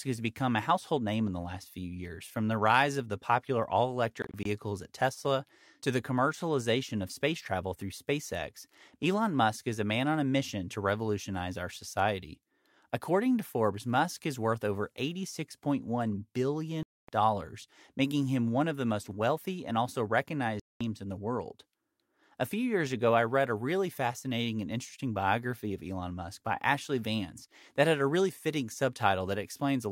has become a household name in the last few years, from the rise of the popular all electric vehicles at Tesla to the commercialization of space travel through SpaceX. Elon Musk is a man on a mission to revolutionize our society. According to Forbes, Musk is worth over $86.1 billion, making him one of the most wealthy and also recognized names in the world. A few years ago, I read a really fascinating and interesting biography of Elon Musk by Ashlee Vance that had a really fitting subtitle that explains a